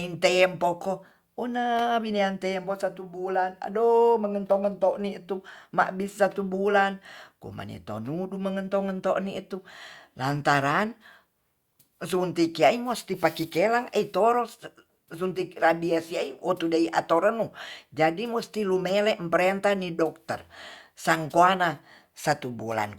teampou ko una winiante mo satu bulan adou mengento mento ni tu ma di satu bulan komanito nudu mengento ngento ni etu lantaran suntik kia imus pakikerang etoro suntik rabies se'i wotu dei atau renu jadi musti lumele perenta ni dokter sang kuana satu bulan